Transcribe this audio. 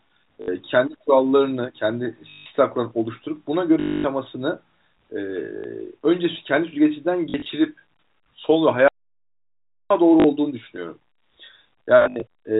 e, kendi kurallarını, kendi işte kişisel kuralını oluşturup buna göre yaşamasını e, önce kendi süzgecinden geçirip sol ve hayat daha doğru olduğunu düşünüyorum. Yani e,